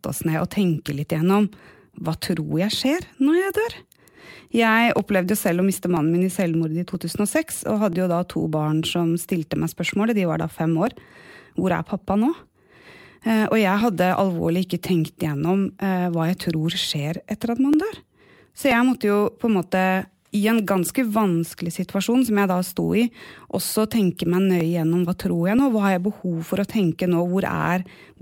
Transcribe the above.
oss ned og tenke litt igjennom. Hva tror jeg skjer når jeg dør? Jeg opplevde jo selv å miste mannen min i selvmord i 2006, og hadde jo da to barn som stilte meg spørsmålet, de var da fem år. Hvor er pappa nå? Eh, og jeg hadde alvorlig ikke tenkt gjennom eh, hva jeg tror skjer etter at man dør. Så jeg måtte jo på en måte i en ganske vanskelig situasjon som jeg da sto i, også tenke meg nøye gjennom hva tror jeg nå, hva har jeg behov for å tenke nå, hvor er,